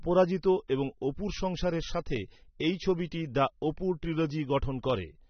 অপরাজিত এবং অপুর সংসারের সাথে এই ছবিটি দ্য অপু ট্রিলজি গঠন করে।